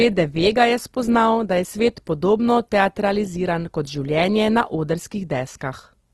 de Vega je spoznal, da je svet podobno teatraliziran kot življenje na odrskih deskah.